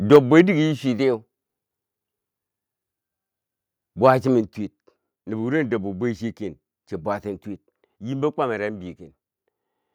dob bwe di ge chi chwetiyen bwa chinen tuwet, nobo wure no a dob be bwe chiye ken chiya bwa ten tuwet, yinbo kwamereu an begen